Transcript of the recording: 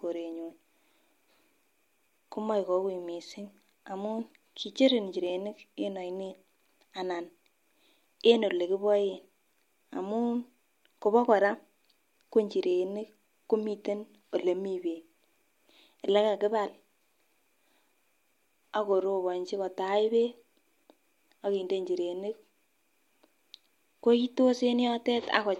korenyun komoi kou missing nkicher inchirenik en oinet ana en olekiboen amun Kobo Koraa ko nchirenik komiten olemi beek ele kakibak ak korobonchi kotach beek akinde nchirenik koitos en yotet ako